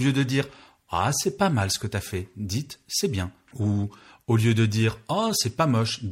lieu de dire Ah, c'est pas mal ce que tu as fait, dites c'est bien, ou au lieu de dire oh, c'est pas moche,